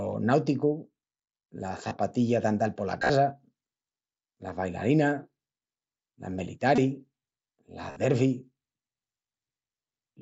los náuticus, las çapatillas d'andal pola casa, las bailarinas, las melitaris, las derbies,